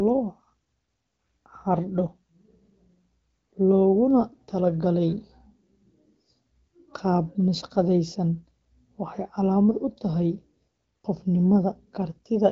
lohardo loguna talagay gaab nashqadeysan waxay calamad utahay gofnimada kartida.